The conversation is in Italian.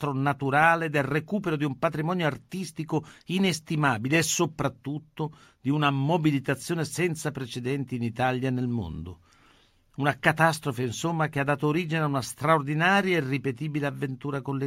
naturale, del recupero di un patrimonio artistico inestimabile e soprattutto di una mobilitazione senza precedenti in Italia e nel mondo. Una catastrofe, insomma, che ha dato origine a una straordinaria e ripetibile avventura